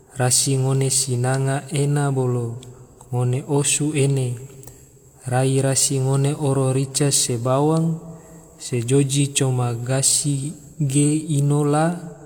rasi ngone sinanga ena bolo ngone osu ene, rai rasi ngone oro rica se bawang, se joji coma gasi ge, ino la